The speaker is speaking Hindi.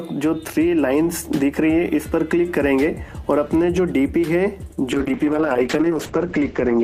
जो थ्री लाइंस दिख रही है इस पर क्लिक करेंगे और अपने जो डीपी है जो डीपी वाला आइकन है उस पर क्लिक